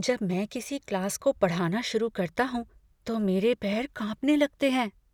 जब मैं किसी क्लास को पढ़ाना शुरू करता हूँ तो मेरे पैर कांपने लगते हैं।